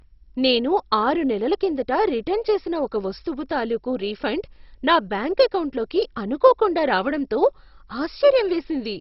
నేను ఆరు నెలల కిందట రిటర్న్ చేసిన ఒక వస్తువు తాలూకు రీఫండ్ నా బ్యాంకు ఎకౌంటులోకి అనుకోకుండా రావడంతో ఆశ్చర్యం వేసింది.